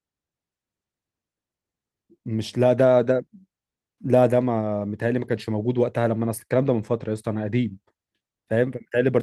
مش لا ده ده لا ده ما متهيألي ما كانش موجود وقتها لما انا اصل الكلام ده من فتره يا اسطى انا قديم فاهم فمتهيألي